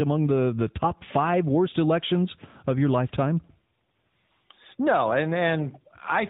among the the top five worst elections of your lifetime? No, and and I